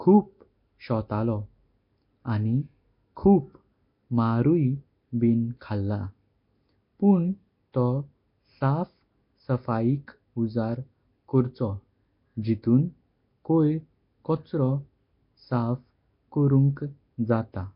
खूप शोतलो। आणि खूप मारुई बिन खाला पण तो साफ सफाइक उजड कयोको। जितून कोराय कोचरो साफ कोरुंक जाता।